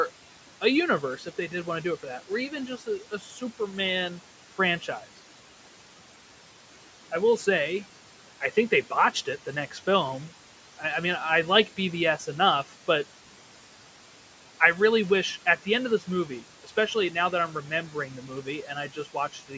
a universe if they did want to do it for that, or even just a, a Superman franchise. I will say, I think they botched it the next film. I, I mean, I like BVS enough, but I really wish at the end of this movie, especially now that I'm remembering the movie and I just watched it